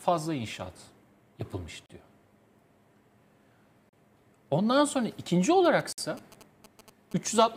fazla inşaat yapılmış diyor. Ondan sonra ikinci olaraksa 360